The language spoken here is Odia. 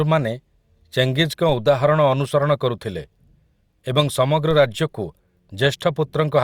ତୈମୁର୍‌ମାନେ ଚେଙ୍ଗିଜ୍‌ଙ୍କ ଉଦାହରଣ ଅନୁସରଣ କରୁଥିଲେ ଏବଂ ସମଗ୍ର ରାଜ୍ୟକୁ ଜ୍ୟେଷ୍ଠ ପୁତ୍ରଙ୍କ